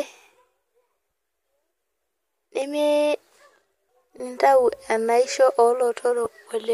nintau enaisho oolotorrok pole